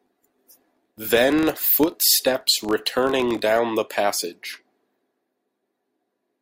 Then footsteps returning down the passage.